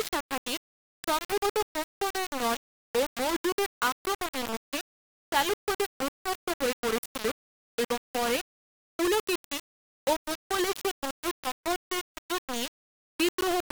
শাখাটি সম্ভবত কোঙ্কণের নল ও মৌর্যদের আক্রমণের মুখে চালুক্যদের অধীনস্থ হয়ে পড়েছিল এবং পরে পুলকেশী ও মঙ্গলেশের মধ্যে সংঘর্ষের সুযোগ নিয়ে বিদ্রোহ